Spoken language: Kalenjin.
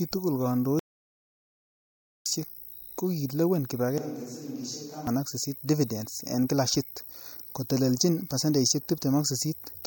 chitugul, kondoik kompunisiek kokilewen kipagenge silingisiek taman ak sisit dividens en kila sheat, kotelelchin pasendeisiek tibtem ak sisit